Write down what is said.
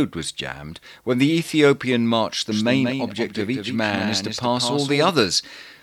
road was jammed. When the Ethiopian marched, the main object of each man is to pass all the others.